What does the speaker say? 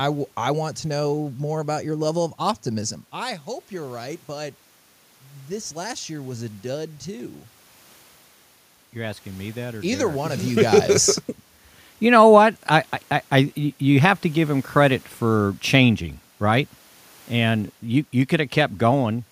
w- I want to know more about your level of optimism. I hope you're right, but this last year was a dud too. You're asking me that, or either Derek? one of you guys. you know what? I, I, I, you have to give him credit for changing right? And you you could have kept going,